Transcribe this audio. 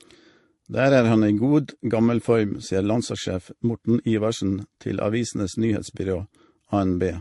Der er han i god gammel form, sier landslagssjef Morten Ivarsen til Avisenes Nyhetsbyrå (ANB).